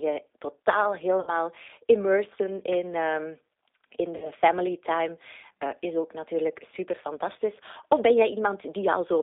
je totaal helemaal immersen in... Ehm, in family time eh, is ook natuurlijk super fantastisch. Of ben jij iemand die al zo